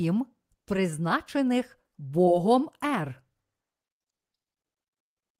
сім призначених Богом Р.